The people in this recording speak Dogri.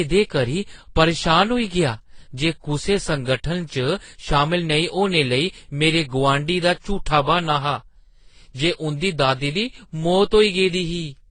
एह्दे करी परेशान होई गेआ जे कुसै संगठन च शामल नेईं होने लेई मेरे गोआंढी दा झूठा ब्हान्ना हा जे उंʼदी दादी दी मौत होई गेई दी ही।